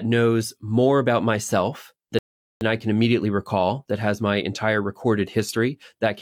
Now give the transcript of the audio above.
knows more about myself than I can immediately recall, that has my entire recorded history, that